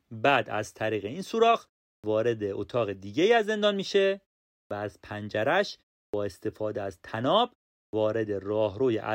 بعد از طریق این سوراخ وارد اتاق دیگه از زندان میشه و از پنجرش با استفاده از تناب وارد راهروی